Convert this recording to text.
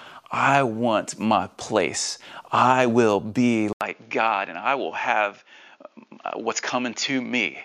I want my place. I will be like God and I will have uh, what's coming to me.